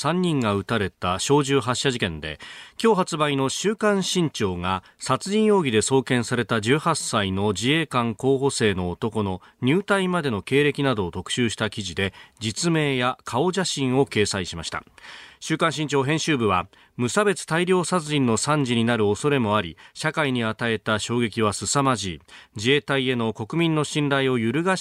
3人が撃たれた小銃発射事件で今日発売の「週刊新潮」が殺人容疑で送検された18歳の自衛官候補生の男の入隊までの経歴などを特集した記事で実名や顔写真を掲載しました週刊新潮編集部は無差別大量殺人の惨事になる恐れもあり社会に与えた衝撃は凄まじい自衛隊への国民の信頼を揺るがし